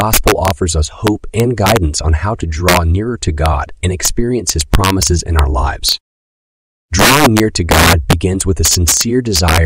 gospel offers us hope and guidance on how to draw nearer to God and experience His promises in our lives. Drawing near to God begins with a sincere desire